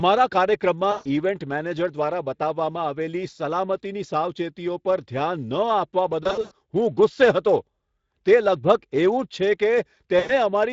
અમારા કાર્યક્રમમાં event manager દ્વારા બતાવવામાં આવેલી સલામતીની સાવચેતીઓ પર ધ્યાન ન આપવા બદલ હું ગુસ્સે હતો. તે લગભગ એવું જ છે કે તેને અમારી